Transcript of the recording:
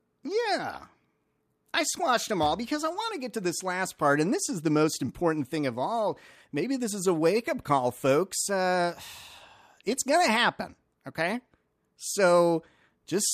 yeah. I squashed them all because I want to get to this last part, and this is the most important thing of all. Maybe this is a wake up call, folks. Uh, it's going to happen, okay? So just